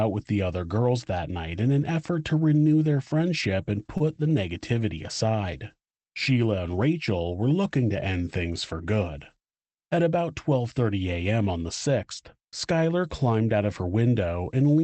out with the other girls that night in an effort to renew their friendship and put the negativity aside. Shelia and Rachel were looking to end things for good. At about 12:30 a.m. on the 6th, Skylar climbed out of her window and